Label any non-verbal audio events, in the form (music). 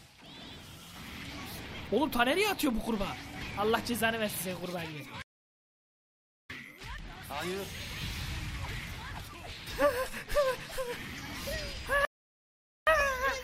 Oğlum taneri atıyor bu kurbağa? Allah cezanı versin sen kurbağa gibi. Hayır. (laughs)